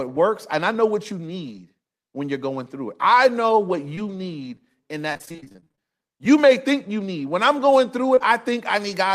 it works, and I know what you need when you're going through it. I know what you need in that season. You may think you need. When I'm going through it, I think I need God